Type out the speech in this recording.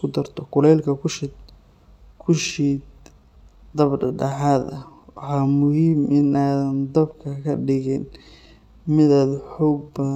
darto, kuleylka ku shid dab dhexdhexaad ah. Waa muhiim in aadan dabka ka dhigin mid aad u xoog badan